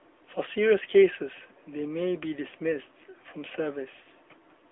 for serious cases they may be dismissed from service